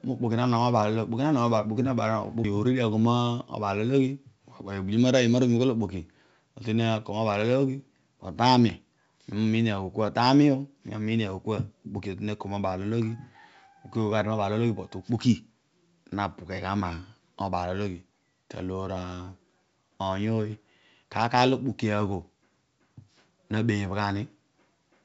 okpoki na nogho meebaaloghi okpoki in ebuyom ooy iphol okpoki nanaan no meebaalologhi ako mebaalologhi tam io ami umiin lo agbe sua okpoki na nogho nebaalo login, but okpoki na toghe ghe moba okpoki na toghe ghe moba okpoki na boghe ghe moba alologhi ta lool oony ooy kar olo okpoki agho na beebh ghani